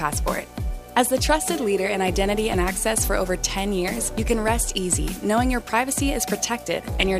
passport. As the trusted leader in identity and access for over 10 years, you can rest easy knowing your privacy is protected and your